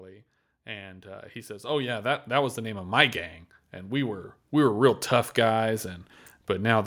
and uh, he says, "Oh yeah, that that was the name of my gang, and we were we were real tough guys, and but now